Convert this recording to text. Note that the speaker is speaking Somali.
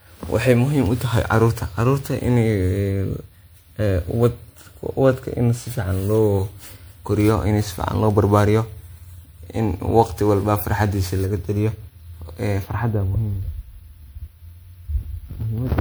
waxay muhim utahay carurta, carurta inii ee ubadka ini si fican loo koriyo ini si fican loo barbariyo in waqti walbo farxadiis laga taaliyo, farxada muhime, muhimad